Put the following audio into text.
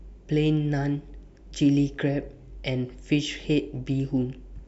Plain Naan Chilli Crab and Fish Head Bee Hoon